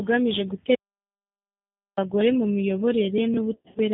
ugamije guteza abagore mu miyoborere n’ubutabera